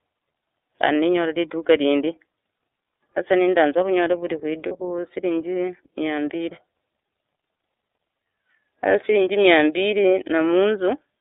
khandi ninyola ridhaka rindi, sasa ninduanza khunyola vuri ridhikhu sirinji mia mbiri na munzu